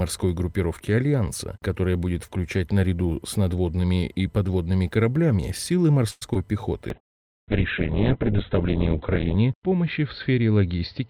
морской группировки Альянса, которая будет включать наряду с надводными и подводными кораблями силы морской пехоты. Решение о предоставлении Украине помощи в сфере логистики,